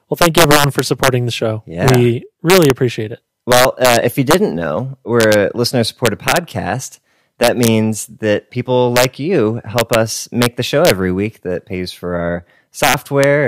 Well, thank you everyone for supporting the show. Yeah. We really appreciate it. Well, uh, if you didn't know, we're a listener supported podcast. That means that people like you help us make the show every week that pays for our software